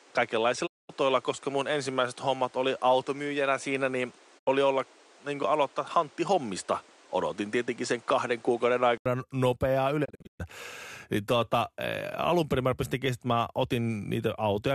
kaikenlaisilla autoilla, koska mun ensimmäiset hommat oli automyyjänä siinä, niin oli olla niin aloittaa hantti hommista. Odotin tietenkin sen kahden kuukauden aikana nopeaa ylelevistä. Niin tuota, eh, alun perin mä tekemään, että mä otin niitä autoja,